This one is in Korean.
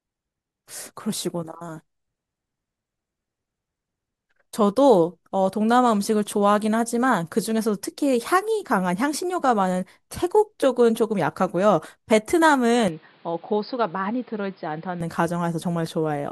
그러시구나. 저도 어, 동남아 음식을 좋아하긴 하지만 그중에서도 특히 향이 강한 향신료가 많은 태국 쪽은 조금 약하고요. 베트남은 어, 고수가 많이 들어있지 않다는 가정하에서 정말 좋아해요.